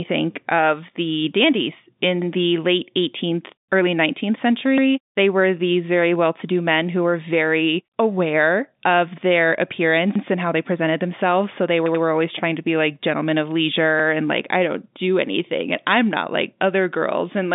think of the dandies in the late 18th early 19th century, they were these very well to do men who were very aware of their appearance and how they presented themselves. So they were always trying to be like gentlemen of leisure and like, I don't do anything and I'm not like other girls and